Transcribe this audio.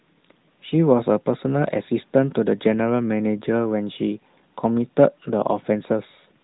she was A personal assistant to the general manager when she committed the offences